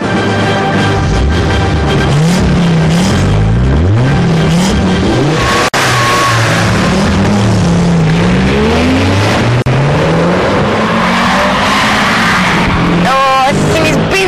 with.